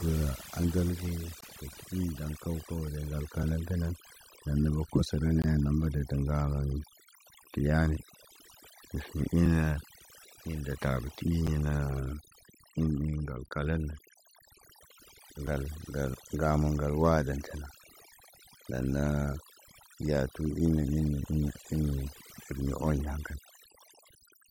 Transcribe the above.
fə andal gi, de te i dan kow kawolen ŋgal kalati neen. En na bokosoro nee namba de taŋga baan. Teya ne, inda abo tizi ɲena. In iŋgal kala nə ŋgal ŋgal ŋgaamoŋ ŋgal waadan cala. Lanaa, yatu ine, inu, irɲõ oɲa kal.